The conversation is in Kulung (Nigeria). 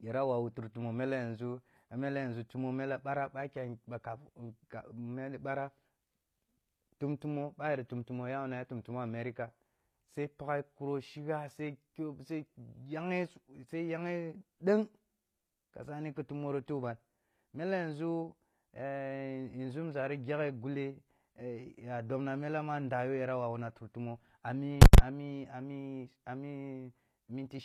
yara wawu tur tumo mole yan zu, mele yanzu tumo mela ɓara ɓa tuntumo ɓari tuntumo ya wuni a tuntumo a america, sai paghe kuro shigha, sai yanghe, sai yanghe ɗung, kasani ki tumori tuh ban, mele yanzu nzumzari gya’ghe gule a dobna mela ma nda yo yara wawuna tun tumo a mi a mi minti